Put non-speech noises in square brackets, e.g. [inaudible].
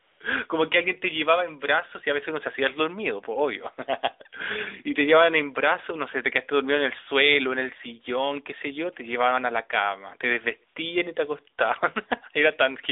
Como que alguien te llevaba en brazos y a veces uno se hacía el dormido, pues obvio. [laughs] Y te llevaban en brazos, no sé, te quedaste dormido en el suelo, en el sillón, qué sé yo, te llevaban a la cama, te desvestían y te acostaban. [laughs] Era tan